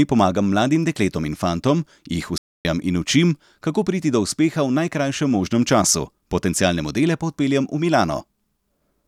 pomagam mladim dekletom in fantom, jih usmerjam in učim, kako priti do uspeha v najkrajšem možnem času, potencialne modele pa odpeljem v Milano.